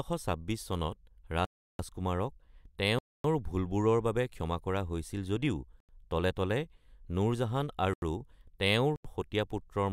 ১৬২৬ চনত ৰাজকুমাৰক তেওঁৰ ভুলবোৰৰ বাবে ক্ষমা কৰা হৈছিল যদিও তলে তলে নুৰজাহান আৰু তেওঁৰ সতীয়া পুত্ৰৰ